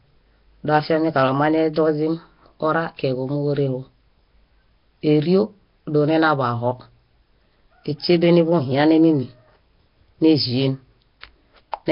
doafiamiġaɭo manedozim ora keeġo móġoreloo. Ério, donena bahoo. Éśebe nubuhiane mími néĵien.